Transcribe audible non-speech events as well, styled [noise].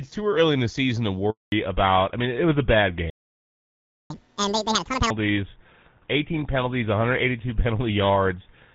it's too early in the season to worry about. I mean, it was a bad game, and they they had a ton of penalties, 18 penalties, 182 [laughs] penalty yards.